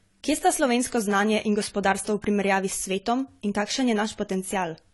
Kje sta slovensko znanje in gospodarstvo v primerjavi s svetom in kakšen je naš potencial?